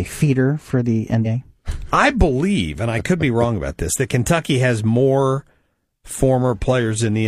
feeder for the NBA? I believe, and I could be wrong about this, that Kentucky has more former players in the